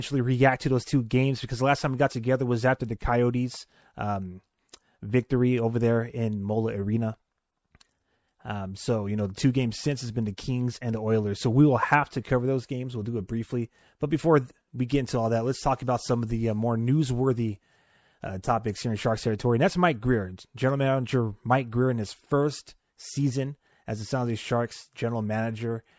react to those two games because the last time we got together was after the Coyotes um, victory over there in Mullett Arena. Um, so, you know, the two games since has been the Kings and the Oilers. So we will have to cover those games. We'll do it briefly. But before we get into all that, let's talk about some of the uh, more newsworthy uh, topics here in Sharks territory. And that's Mike Grier, general manager Mike Grier in his first season as the San Jose Sharks general manager.